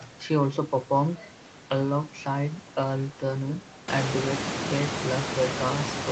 She also performed alongside Earl Turner at the Westgate Las Vegas